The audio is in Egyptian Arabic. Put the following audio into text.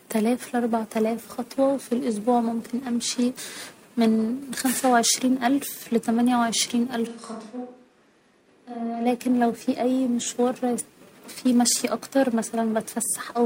آلاف لأربع آلاف خطوة و في الأسبوع ممكن امشي من خمسة و عشرين الف لتمانية و عشرين الف خطوة لكن لو في اي مشوار فيه مشي اكتر مثلا بتفسح او